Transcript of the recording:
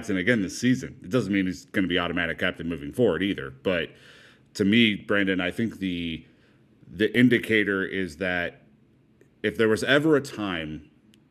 again this season. It doesn't mean he's going to be automatic captain moving forward either. But to me, Brandon, I think the the indicator is that if there was ever a time